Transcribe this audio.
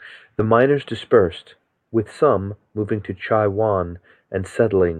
The miners dispersed, with some moving to Chai Wan and settling